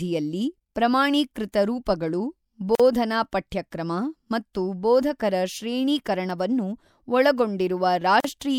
ಪ್ರಮಾಣೀಕೃತ ರೂಪಗಳು, ಬೋಧನಾ ಪಠ್ಯಕ್ರಮ ಮತ್ತು ಬೋಧಕರ ಶ್ರೇಣೀಕರಣವನ್ನು ಒಳಗೊಂಡಿರುವ ರಾಷ್ಟ್ರೀಯ